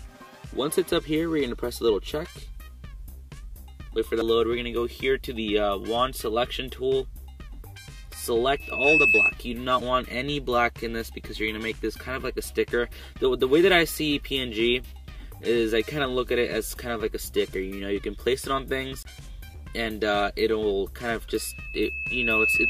Once it's up here, we're gonna press a little check. Wait for that load. We're gonna go here to the uh, wand selection tool select all the black. You do not want any black in this because you're gonna make this kind of like a sticker. The, the way that I see PNG is I kind of look at it as kind of like a sticker. You know, you can place it on things and uh, it'll kind of just, it, you know, it's, it's